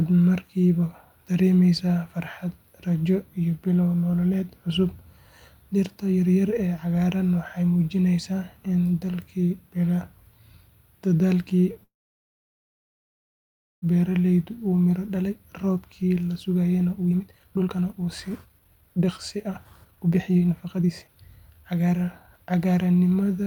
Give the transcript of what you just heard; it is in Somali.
markiiba dareemaysaa farxad, rajo iyo bilow nololeed oo cusub. Dhirta yaryar ee cagaaran waxay muujinayaan in dadaalkii beeraleyda uu miro dhalay, roobkii la sugayayna uu yimid, dhulkuna uu si deeqsi ah u bixiyay nafaqadiisii. Cagaaranimada